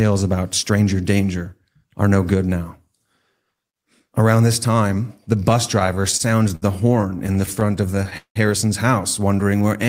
tales about stranger danger are no good now. Around this time, the bus driver sounds the horn in the front of the Harrison's house, wondering where